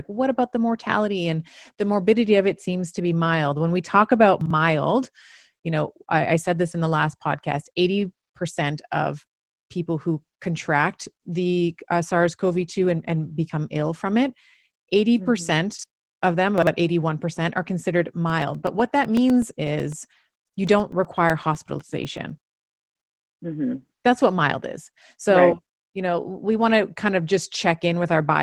what about the mortality and the morbidity of it seems to be mild? When we talk about mild, you know, I, I said this in the last podcast 80% of people who contract the uh, SARS CoV 2 and, and, become ill from it, 80% mm-hmm. percent mm hmm of them, about 81%, are considered mild. But what that means is you don't require hospitalization. Mm-hmm. That's what mild is. So, right you know we want to kind of just check in with our